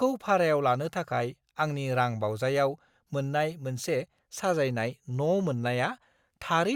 भारायाव लानो थाखाय आंनि रां बावजायाव मोन्नाय मोनसे साजायजानाय न' मोन्नाया थारैनो